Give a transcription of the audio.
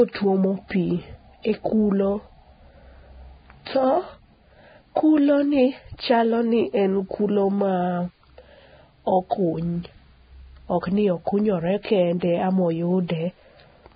tuomo pi e kulo, to kuloni chalo ni en kulo ma okuny, ok ni okunyore kende ama oyude.